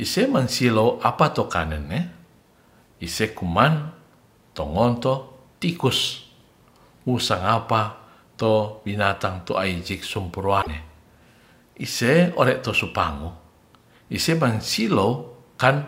isenan silo apato kanene ise kuman tomonto tikus wusa ngapa to binatang to aicik supurane ise ore tu supamo ise ban silokan